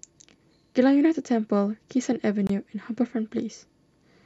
Geylang United Temple Kee Sun Avenue and HarbourFront Place